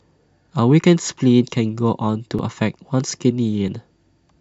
A weakened spleen can go on to affect one's Kidney Yin